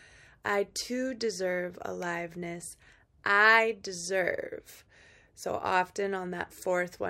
I too deserve aliveness. I deserve. So often on that fourth